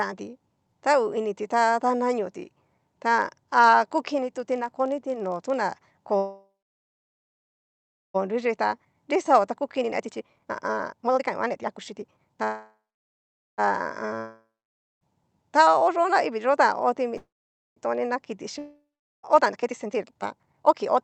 initanti, tau initi na dananioti, ta ha kukini ta koniti no'o, tuna koo nruiyi tá nrixao ta kukini neti chí ha a an. modo dikan netia kuchiti ta ha a an. ta ho yo naivii yo'o tan oti mitoni ná, kiti xhinruti o tan na keti sentir ta okii